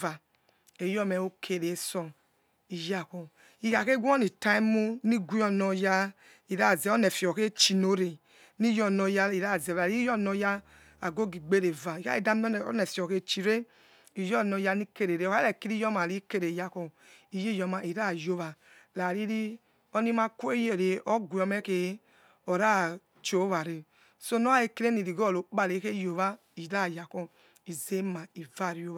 eyomeok resor lyakho ikhakhe wonis emy niguenoys onefe oke chinore niyonoya irazeiben ratiyonoya agogi igberever likhadamieonepe okhesive lyonoya mikerere okhenere kirt ilyomankere yuko lylyommah rayowo ravirionima keyeyere guomekhe ortachia ware so nokha khe kira enirighiorokupa rekhe yowa rayakho izema ivareowa